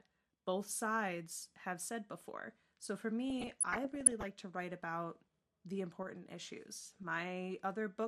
both sides have said before so for me i really like to write about the important issues my other book